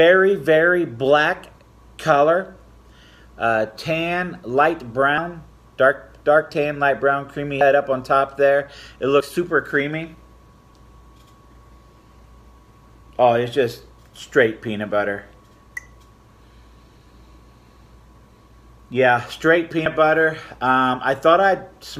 very, very black color. Uh, tan, light brown, dark, dark tan, light brown, creamy head up on top there. It looks super creamy. Oh, it's just straight peanut butter. Yeah, straight peanut butter. Um, I thought I'd